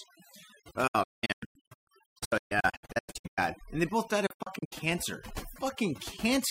Oh man. So yeah, that's too bad. And they both died of fucking cancer. Fucking cancer.